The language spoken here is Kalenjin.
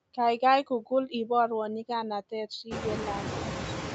Kaikai google iborwo nyiganatet riwye lakwet